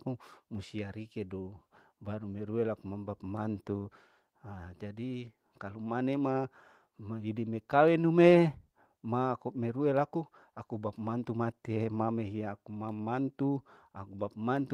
musia rikedu, baru mirue laku mam bap mantu, aajadi kalu manema mahidi mekawenu me, ma akup merue laku aku bap mantu matie ma mehie aku mama mantu, aku bap mantu